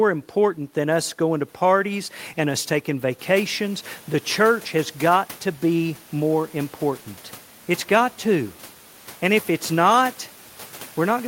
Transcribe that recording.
important than us going to parties and us taking vacations. The church has got to be more important. It's got to. And if it's not, we're not going